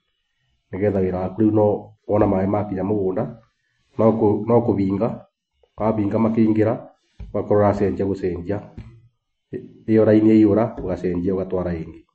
Nĩgetha wira waku rĩu no wona maĩ maku makinya mũgũnda no kuhinga ,wahinga makĩi ngĩra, ũgakorwo ũraceenjia gũcenjia, ĩyo raini yaihũra ugacenjia ũgatwara ingĩ.